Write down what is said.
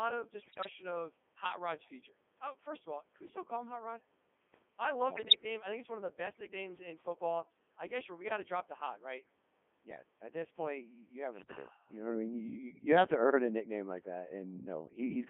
lot of discussion of Hot Rod's future. Oh, first of all, can we still call him Hot Rod? I love no. the nickname. I think it's one of the best nicknames in football. I guess we got to drop the hot, right? Yeah. At this point, you haven't earned it. You know what I mean? You, you have to earn a nickname like that. And no, he, has